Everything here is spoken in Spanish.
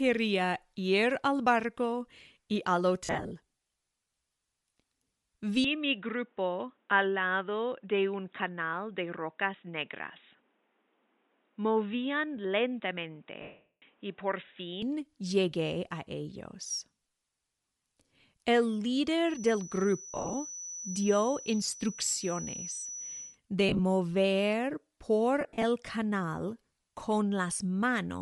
quería ir al barco y al hotel. Vi mi grupo al lado de un canal de rocas negras. Movían lentamente y por fin llegué a ellos. El líder del grupo dio instrucciones de mover por el canal con las manos